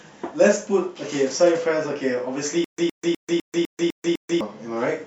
let's put okay some your friends okay obviously am I right